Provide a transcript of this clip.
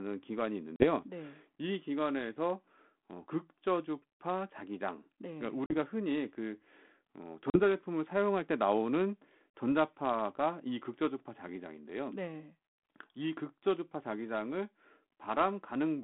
기관이 있는데요. 네. 이 기관에서 어, 극저주파 자기장, 네. 그러니까 우리가 흔히 그 어, 전자제품을 사용할 때 나오는 전자파가 이 극저주파 자기장인데요. 네. 이 극저주파 자기장을 바람 가능